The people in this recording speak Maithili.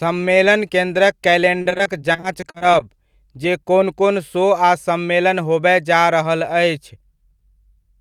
सम्मेलन केन्द्रक कैलेंडरक जाँच करब जे कोन कोन शो आ सम्मेलन होबय जा रहल अछि।